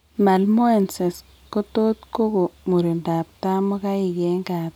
Malmoense ko tot kogon murindab tamogaik en katit